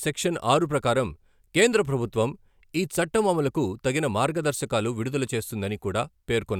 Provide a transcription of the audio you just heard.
Section ఆరు ప్రకారం, కేంద్ర ప్రభుత్వం ఈ చట్టం అమలుకు తగిన మార్గదర్శకాలు విడుదల చేస్తుందని కూడా పేర్కొన్నారు.